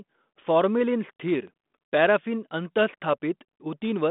formalin स्थिर, paraffin अंतहस्थापित ऊतींवर